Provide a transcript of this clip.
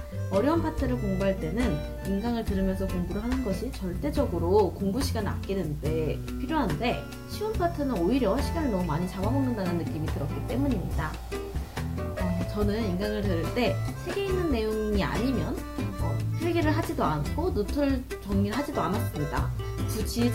어려운 파트를 공부할 때는 인강을 들으면서 공부를 하는 것이 절대적으로 공부 시간을 아끼는데 필요한데 쉬운 파트는 오히려 시간을 너무 많이 잡아먹는다는 느낌이 들었기 때문입니다. 저는 인강을 들을 때 책에 있는 내용이 아니면 어, 필기를 하지도 않고 노트를 정리를 하지도 않았습니다. 굳이